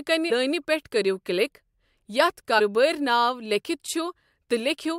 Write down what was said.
کَنہِ لٲنہٕ پٮ۪ٹھ کٔرِو کلک ییٚتٮ۪تھ 'کاربٲری ناو' لیٖکھِتھ چھُ تہٕ لیکھِو